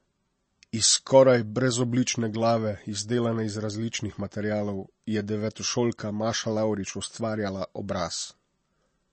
Iz skoraj brezoblične glave, izdelane iz različnih materialov, je devetošolka Maša Lavrič ustvarjala obraz.